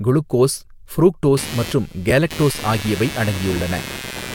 Glucose fructose மற்றும் galactose ஆகியவை அடங்கியுள்ளன.